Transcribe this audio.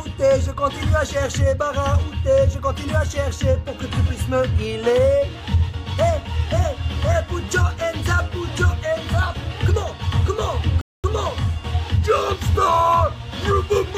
t'es je continue à chercher. t'es je continue à chercher pour que tu puisses me guiller. Hey, eh, eh, hey, eh, hey, put your hands up, put your hands up. Come on, come on, come on. Jumpstart!